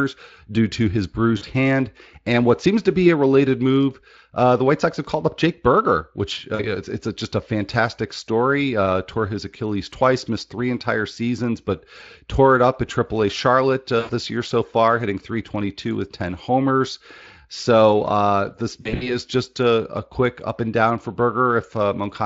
due to his bruised hand. And what seems to be a related move, uh, the White Sox have called up Jake Burger, which uh, it's, it's a, just a fantastic story. Uh, tore his Achilles twice, missed three entire seasons, but tore it up at AAA Charlotte uh, this year so far, hitting 322 with 10 homers. So uh, this maybe is just a, a, quick up and down for Burger if uh, Moncada